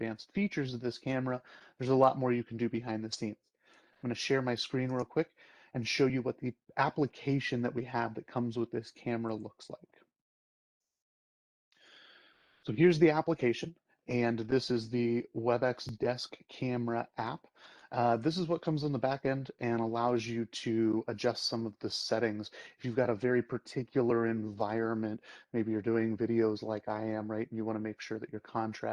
advanced features of this camera, there's a lot more you can do behind the scenes. I'm going to share my screen real quick and show you what the application that we have that comes with this camera looks like so here's the application and this is the webex desk camera app. Uh, this is what comes on the back end and allows you to adjust some of the settings. If you've got a very particular environment, maybe you're doing videos like I am, right? And you want to make sure that your contrast